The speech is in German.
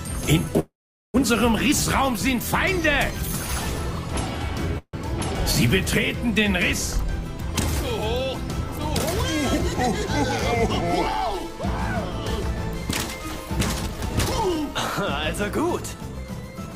In unserem Rissraum sind Feinde! Sie betreten den Riss! Also gut.